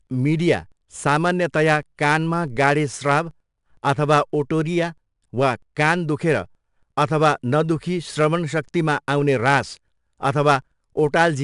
media सामान्यतया कानमा गाडे स्राव अथवा ओटोरिया, वा कान दुखेर अथवा नदुखी श्रवन शक्तिमा आउने ह्रास अथवा ओटाल्जियामा